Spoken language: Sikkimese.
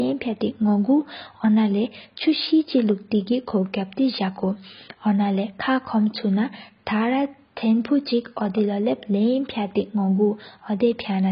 འོ་དེ་ལོ་ལྷམ་ཕ་ཏ་ནོག་གུ། སོ་ད་ལེ་ཆུ་ཤེས་ཆིག་ལུག་ཏེ་གི་ཁོའི་ཁ་བ་ཏེ་ཟ་ཁུ། ཨོ་ན་ལེ་ཁ་ཁོམ་ཆུ་ན་ཐ་ར་ཐན་པོ་ཆིག། འོ་དེ་ལོ་ལྷམ་ཕི་ཏ་ནོག་གུ་འོ་དེ་ཕི་ན།